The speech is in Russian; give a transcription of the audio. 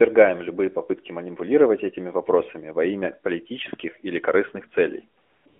отвергаем любые попытки манипулировать этими вопросами во имя политических или корыстных целей.